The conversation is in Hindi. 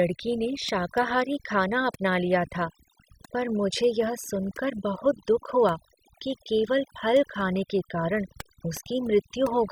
लड़की ने शाकाहारी खाना अपना लिया था पर मुझे यह सुनकर बहुत दुख हुआ कि केवल फल खाने के कारण उसकी मृत्यु हो